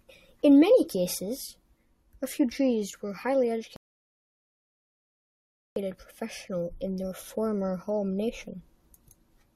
In many cases, Refugees were highly educated professionals in their former home nation.